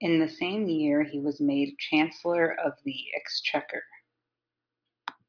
In the same year he was made chancellor of the exchequer.